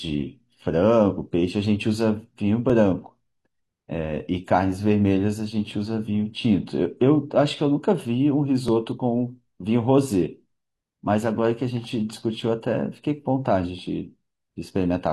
de frango, peixe, a gente usa vinho branco. É, e carnes vermelhas a gente usa vinho tinto. Eu, eu acho que eu nunca vi um risoto com vinho rosé, mas agora que a gente discutiu até fiquei com vontade de, de experimentar